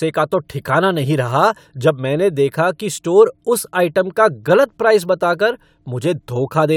का तो ठिकाना नहीं रहा जब मैंने देखा कि स्टोर उस आइटम का गलत प्राइस बताकर मुझे धोखा